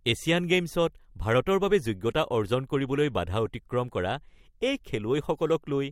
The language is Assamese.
এছিয়ান গেইমছত ভাৰতৰ বাবে যোগ্যতা অৰ্জন কৰিবলৈ বাধা অতিক্ৰম কৰা এই খেলুৱৈসকলক লৈ